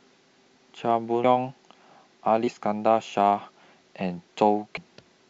Chia Boon Leong Ali Iskandar Shah and Zhou Can